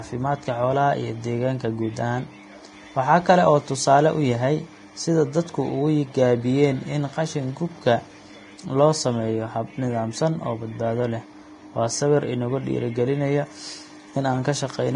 caafimaadka xoolaha iyo deegaanka guud ahaan. Waxa kale oo uu tusaale u yahay sida dadku uga gaabiyeen in qashin qubka loo sameeyo hab nidaamsan oo badbaado leh. Waa sawir inagu dhiirrigelinaya in aan ka shaqeyno